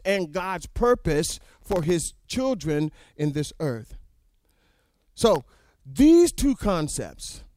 and God's purpose for his children in this earth. So these two concepts,